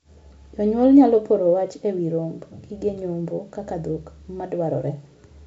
Jonyuol nyalo poro wach e wii romb gige nyombo (kaka dhok) ma dwarore.